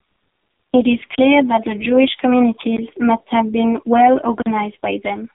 It is clear that the Jewish communities must have been well-organized by then.